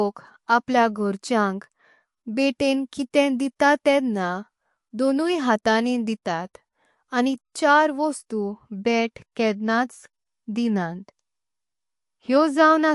लोक आपलेअ घॊर्चे अक। भेटें कितेई दितात तेदना दोन्वहातनी। दितात आनी चार वस्तुंची भेट केदनाच दिणांत। हॆॊ जाऊन